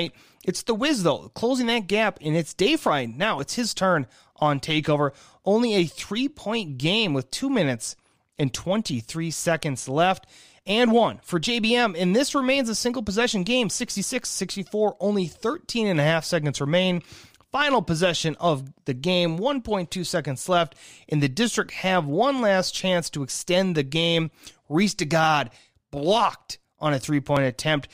It's the Wiz, though, closing that gap, and it's Dayfry. Now it's his turn on takeover. Only a three point game with two minutes and 23 seconds left. And one for JBM, and this remains a single possession game 66 64, only 13 and a half seconds remain final possession of the game, 1.2 seconds left, and the district have one last chance to extend the game. Reese to God blocked on a three point attempt.